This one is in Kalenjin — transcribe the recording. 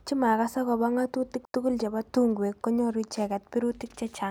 chemakas akobo ngatutik tugul chebo tungwek konyoru icheket birutik chechang.